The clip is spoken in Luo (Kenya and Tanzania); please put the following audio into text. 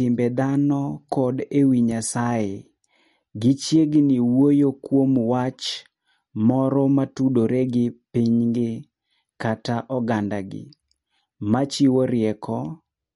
timbe dhano kod ewi Nyasaye. Gichiegni wuoyo kuom wach moro matudore gi piny gi kata oganda gi machiwo rieko